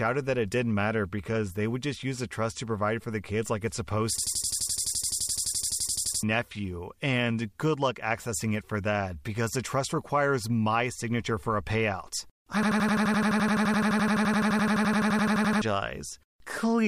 shouted that it didn't matter because they would just use the trust to provide for the kids like it's supposed nephew, and good luck accessing it for that because the trust requires my signature for a payout. I apologize. Clearly,